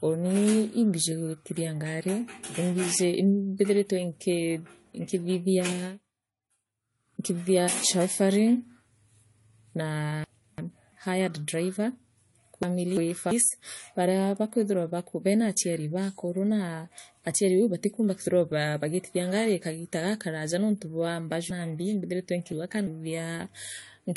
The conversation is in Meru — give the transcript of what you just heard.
uuri imbiji gwitithia ngari imbiji imbithiritwe nkii nkithirithia nkithithia chauffeuring na hired driver kwi families baria baaku beenachiari baakuru naa achiari bau batikumba kwithirwa baa bagitithia ngari kugiita thithia